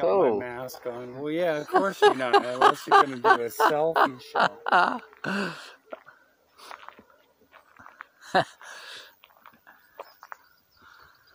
all. I got my mask on. Well, yeah, of course you're not, unless you're going to do a selfie shot.